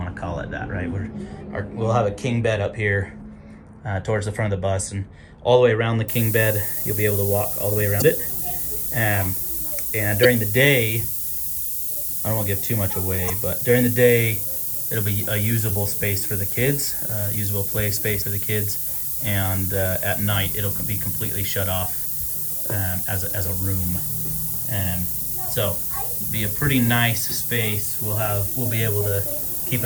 want to call it that, right? We're, our, we'll have a king bed up here uh, towards the front of the bus and all the way around the king bed, you'll be able to walk all the way around it. Um, and during the day, I don't want to give too much away, but during the day, it'll be a usable space for the kids, uh, usable play space for the kids. And uh, at night, it'll be completely shut off um, as, a, as a room. Um, so be a pretty nice space. We'll have, we'll be able to keep